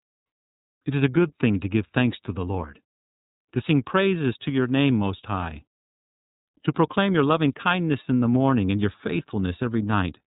It is a good thing to give thanks to the Lord, to sing praises to your name, Most High, to proclaim your loving kindness in the morning and your faithfulness every night,